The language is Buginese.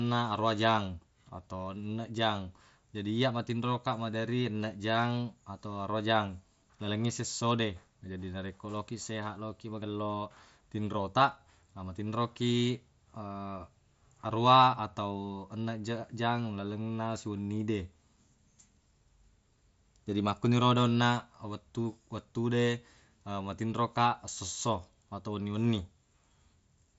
aruwa jang atau ennejjang. Jadi yya matinro kaq maderi ennejjang atau aruwa jang lalengnge siessode. Jadi narekko lokiq sehaq lokiq magello tinro taq matinro kiq aruwa atau ennejje- jang lalenna siwennide. Jadi makkunirodo onnaq wettu wettude matinro kaq essosso atau wenni-wenni.